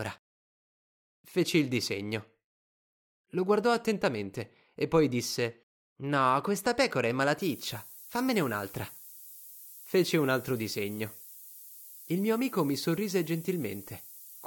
Feci il disegno. Lo guardò attentamente e poi disse No, questa pecora è malaticcia, fammene un'altra. Fece un altro disegno. Il mio amico mi sorrise gentilmente,